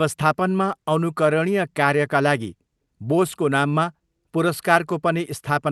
व्यवस्थापनमा अनुकरणीय कार्यका लागि बोसको नाममा पुरस्कारको पनि स्थापना